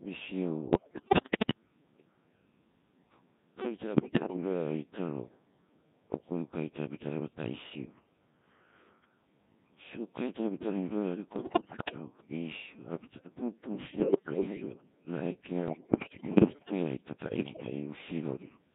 bisio kaitarapita ruiroea eitaro o koeruu kaitarapita roirabaa ta'isibuu. Bisio kaitarapi ruiroea rekorekopita abau iisio hapita a tuutuusi'eaupa ii'oo na ekeaupa bisio ee areteea hitaka ii husirori